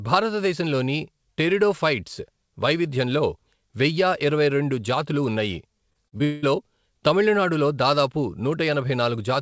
భారతదేశంలోని టెరిడోఫైట్స్ వైవిధ్యంలో వెయ్యా ఇరవై రెండు జాతులు ఉన్నాయి, వీటిలో తమిళనాడులో దాదాపు నూట ఎనభై నాలుగు